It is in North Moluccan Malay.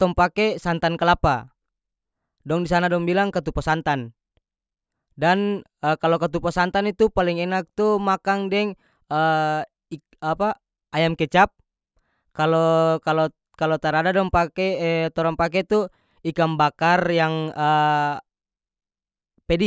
tong pake santan klapa dong di sana dong bilang katupa santan dan kalo katupa santan itu paleng enak tu makang deng ik apa ayam kecap kalo kalo- kalo tarada dong pake torang pake tu ikang bakar yang pedis